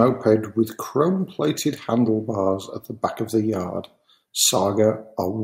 Moped with Chrome-plated Handlebars at the Back of the Yard? saga a